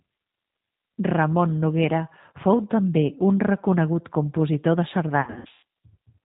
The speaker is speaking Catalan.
Ramon Noguera fou també un reconegut compositor de sardanes.